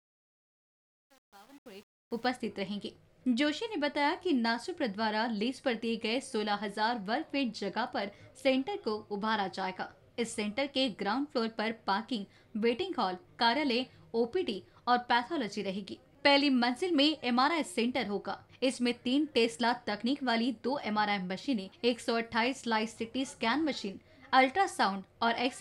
अध्यक्ष चंद्रशेखर बावनकुड़े उपस्थित रहेंगे जोशी ने बताया कि नासुप्र द्वारा लीज पर दिए गए 16,000 वर्ग फीट जगह पर सेंटर को उभारा जाएगा इस सेंटर के ग्राउंड फ्लोर पर पार्किंग वेटिंग हॉल कार्यालय ओपीडी और पैथोलॉजी रहेगी पहली मंजिल में एम सेंटर होगा इसमें तीन टेस्ला तकनीक वाली दो एम मशीनें 128 light CT scan machine ultrasound और